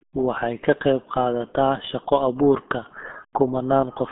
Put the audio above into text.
waxay ka qayb qaadatay shaqo abuurka kumanaan qof.